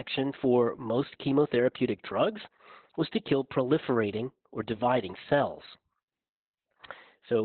action for most chemotherapeutic drugs was to kill proliferating or dividing cells. So